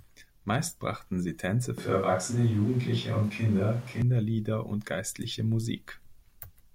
Meist brachten sie Tänze für Erwachsene, Jugendliche und Kinder, Kinderlieder und geistliche Musik.